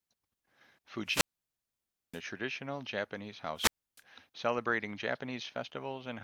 traditional Japanese celebrating Japanese festivals and